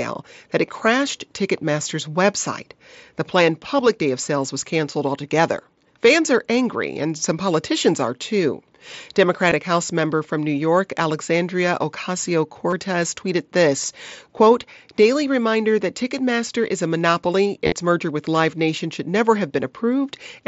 sale that it crashed Ticketmaster's website. The planned public day of sales was canceled altogether. Fans are angry, and some politicians are too. Democratic House member from New York, Alexandria Ocasio Cortez, tweeted this quote, Daily reminder that Ticketmaster is a monopoly. Its merger with Live Nation should never have been approved,